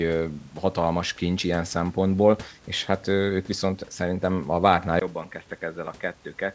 egy hatalmas kincs ilyen szempontból, és hát ők viszont szerintem a vártnál jobban kezdtek ezzel a kettő-kettővel,